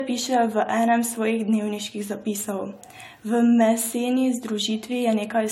piše v enem svojih dnevniških zapisov: 'V meseni združitvi je nekaj